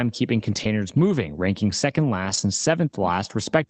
keeping containers moving, ranking second last and seventh last, respectively,